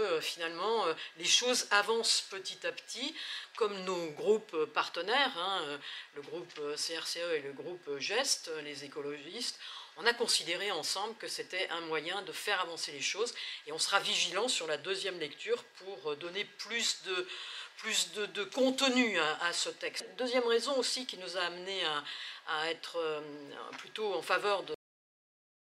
finalement les choses avancent petit à petit, comme nos groupes partenaires, hein, le groupe CRCE et le groupe GEST, les écologistes, on a considéré ensemble que c'était un moyen de faire avancer les choses et on sera vigilant sur la deuxième lecture pour donner plus de plus de, contenu à, ce texte. Deuxième raison aussi qui nous a amené à, être euh, plutôt en faveur de,